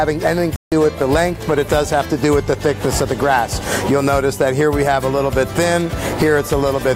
having anything to do with the length, but it does have to do with the thickness of the grass. You'll notice that here we have a little bit thin, here it's a little bit